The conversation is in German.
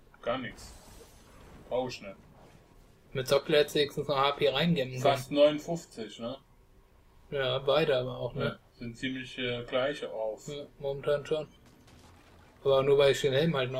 Gar nichts. Brauche ich nicht. Mit Sockel hättest du wenigstens noch HP reingeben Fast 59, ne? Ja, beide aber auch, ne? Ja, sind ziemlich äh, gleich auf. Ja, momentan schon. Aber nur weil ich den Helm halt